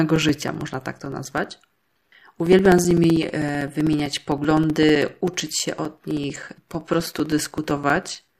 życia, można tak to nazwać. Uwielbiam z nimi e, wymieniać poglądy, uczyć się od nich, po prostu dyskutować.